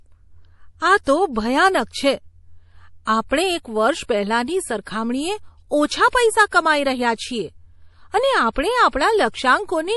આ તો ભયાનક છે! આપણે એક વર્ષ પહેલાંની સરખામણીએ ઓછા પૈસા કમાઈ રહ્યા છીએ અને આપણે આપણા લક્ષ્યાંકોની